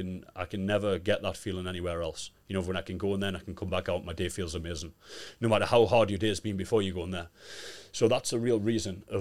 can I can never get that feeling anywhere else. You know, when I can go in there and I can come back out, my day feels amazing, no matter how hard your day has been before you go in there. So that's a real reason of